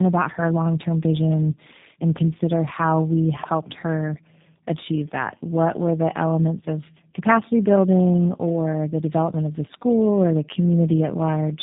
about her long term vision and consider how we helped her achieve that. What were the elements of capacity building or the development of the school or the community at large